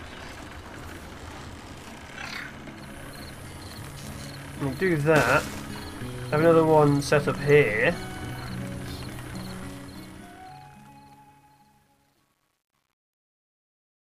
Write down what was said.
do that. Have another one set up here.